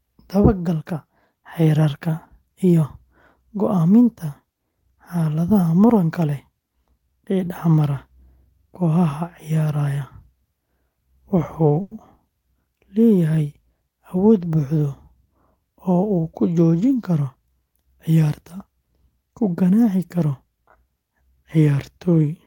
daba-galka xeerarka iyo go’aaminta xaaladaha muranka leh ee dhex mara kooxaha ciyaaraya. Wuxuu leeyahay awood buuxda oo uu ku joojin karo ciyaarta, ku ganaaxi karo ciyaartoyda